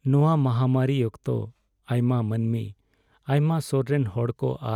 ᱱᱚᱣᱟ ᱢᱟᱦᱟᱢᱟᱹᱨᱤ ᱚᱠᱛᱚ ᱟᱭᱢᱟ ᱢᱟᱹᱱᱢᱤ ᱟᱭᱢᱟ ᱥᱚᱨᱨᱮᱱ ᱦᱚᱲᱠᱚ